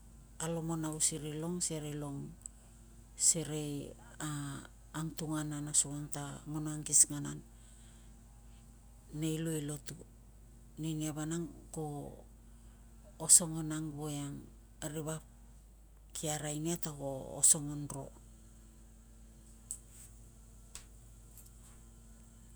alomonaus irilong si karilong serei angtunganan asukang ta ngono ankisinganan nei lui i lotu. Ninia vanang ko osongon ang voiang ri vap ki arai nia ta ko osongon.